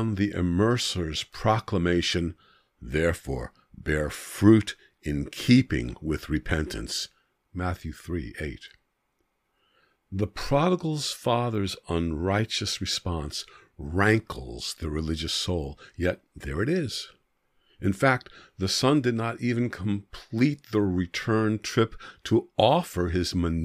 the Immerser's proclamation, therefore bear fruit in keeping with repentance. Matthew 3 8. The prodigal's father's unrighteous response rankles the religious soul, yet there it is. In fact, the son did not even complete the return trip to offer his